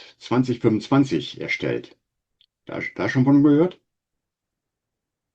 2025 erstellt. Da, da schon von gehört?